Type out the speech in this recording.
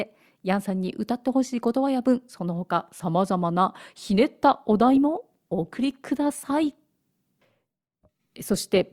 てヤンさんに歌ってほしいことはやぶその他さまざまなひねったお題もお送りください。そして